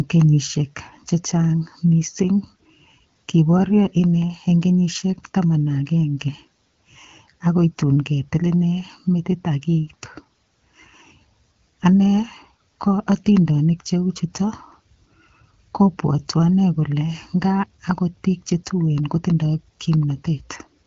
kenyishek chechang' mising' kiborio ine eng' kenyishek taman ak agenge akoi tun ketil ine metit akeip ane ko otindonik cheu chuto kopwotwo ane kole ngaakot biik chetuen kotindoi kimnotet